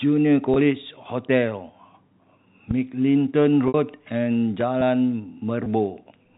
Junior College Hostel Mugliston Road and Jalan Merbok